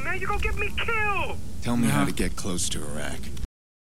man? You gonna get me killed! Tell me uh -huh. how to get close to Iraq. Uh, uh,